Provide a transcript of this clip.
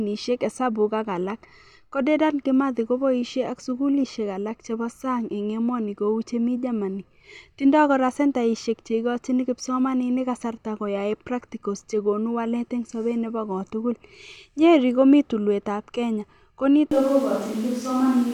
mashinishek hesabuk ak alak ko Dedan Kimathi koboishei ak sukulishek alak chebo sang' eng' emoni kou chemi Germany tindoi kora sentaishek cheikochini kipsomaninik kasarta koyae practicals chekonu walet eng' sobet nebo kotugun Nyeri komito tulwetab kenya konito kokochini kipsomaninik